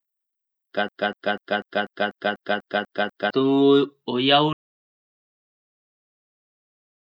gatô gatô ô iaorta,